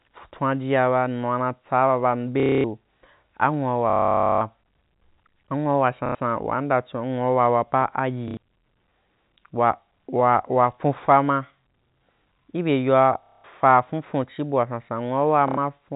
chongua ba nua na tsana ba-ba bendo anwuawa anwuawa sansan wan mnda chon anwuawawa ba ayi wawa wa funfa ma ibe yoa afa fun fun chi bua sansan nwuawa ma